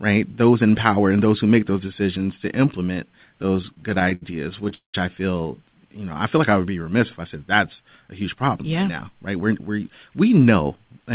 right, those in power and those who make those decisions to implement those good ideas, which I feel you know, I feel like I would be remiss if I said that's a huge problem yeah. right now, right? We're, we we know,